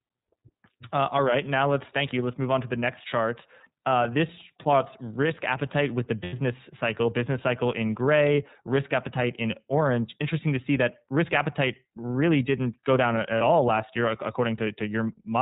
Uh, all right, now let's thank you. Let's move on to the next chart uh, this plots risk appetite with the business cycle, business cycle in gray, risk appetite in orange. Interesting to see that risk appetite really didn't go down at all last year, according to, to your